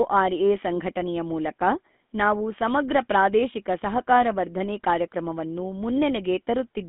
IORA ಸಂಘಟನೆಯ ಮೂಲಕ ನಾವು ಸಮಗ್ರಪ್ರಾದೇಶಿಕ ಸಹಕಾರವರ್ಧನೆ ಕಾರ್ಯಕ್ರಮವನ್ನು ಮುನ್ನೆಲೆಗೆ ತರುತ್ತಿದ್ದೇವೆ.